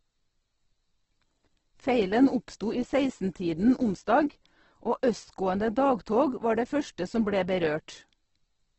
Feilen oppsto i 16-tiden onsdag, og østgående dagtog var det første som ble berørt.